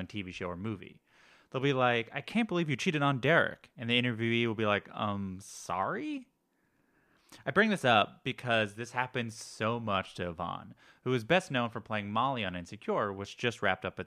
a TV show or movie. They'll be like, I can't believe you cheated on Derek. And the interviewee will be like, um, sorry? I bring this up because this happens so much to Yvonne, who is best known for playing Molly on Insecure, which just wrapped up its